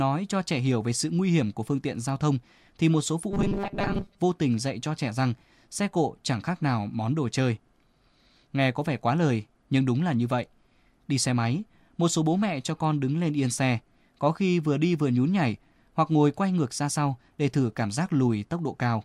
nói cho trẻ hiểu về sự nguy hiểm của phương tiện giao thông, thì một số phụ huynh lại đang vô tình dạy cho trẻ rằng xe cộ chẳng khác nào món đồ chơi. Nghe có vẻ quá lời, nhưng đúng là như vậy. Đi xe máy, một số bố mẹ cho con đứng lên yên xe, có khi vừa đi vừa nhún nhảy hoặc ngồi quay ngược ra sau để thử cảm giác lùi tốc độ cao.